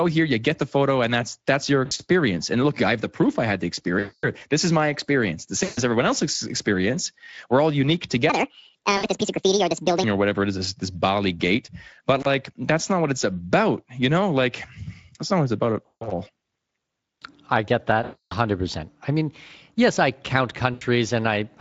here, you get the photo, and that's that's your experience. And look, I have the proof. I had the experience here. This is my experience, the same as everyone else's experience. We're all unique together um, with this piece of graffiti or this building or whatever it is, this, this Bali gate. But like, that's not what it's about. You know, like that's not what it's about at all. I get that 100%. I mean, yes, I count countries and I,